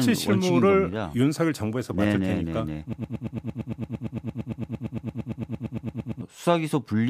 실무를 윤석열 정부에서 맡을 테니까. 수사기소 분리에